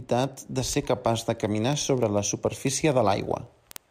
habilitat de ser capaç de caminar sobre la superfície de l'aigua.